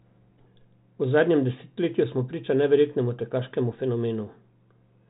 V zadnjem desetletju smo priča neverjetnemu tekaškemu fenomenu.